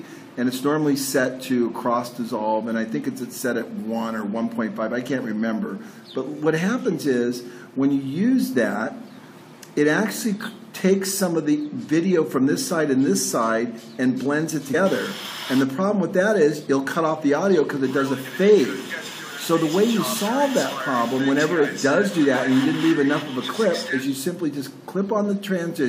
and it's normally set to cross dissolve, and I think it's set at 1 or 1.5, I can't remember. But what happens is when you use that, it actually takes some of the video from this side and this side and blends it together. And the problem with that is you'll cut off the audio because it does a fade. So the way you solve that problem, whenever it does do that and you didn't leave enough of a clip, is you simply just clip on the transition